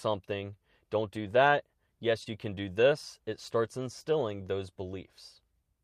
something, don't do that, yes, you can do this, it starts instilling those beliefs.